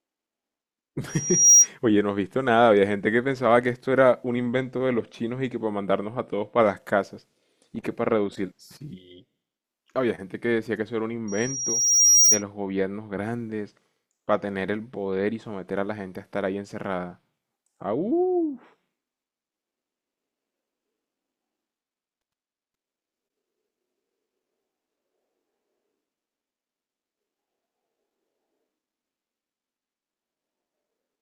Oye, no has visto nada. Había gente que pensaba que esto era un invento de los chinos y que para mandarnos a todos para las casas y que para reducir. Sí, había gente que decía que eso era un invento de los gobiernos grandes para tener el poder y someter a la gente a estar ahí encerrada. ¡Au!